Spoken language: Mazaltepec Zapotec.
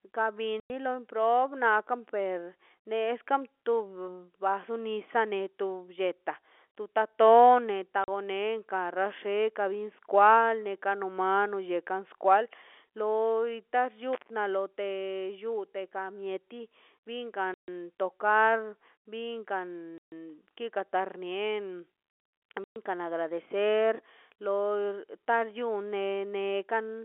Ka bini lo proi ka per neska ntub bas tunisaꞌ netoꞌ blletaꞌ tu ta ton neta to ne kanax xen ka bin kan ka nu mal no llekan xkwak lo tan llu lo leta lei llu ne kam mieti binkan to otokar binkan kikartar nier binkan agradecer lor tar chunner ene kan